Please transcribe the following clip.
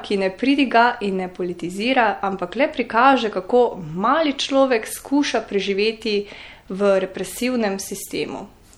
ki ne pridiga in ne politizira, ampak le prikaže, kako mali človek skuša preživeti v represivnem sistemu.